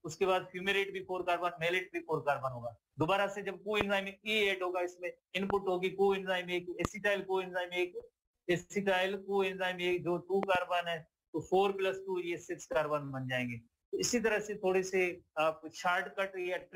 उसके बाद फ्यूमेरेट भी फोर कार्बन मेलेट भी फोर कार्बन होगा दोबारा से जब को एंजाइम ए एड होगा इसमें इनपुट होगी को एंजाइम एक एसिटाइल को एंजाइम एक एसिटाइल को एंजाइम एक जो टू कार्बन है तो फोर प्लस टू ये सिक्स कार्बन बन जाएंगे तो इसी तरह से थोड़े से आप शॉर्टकट या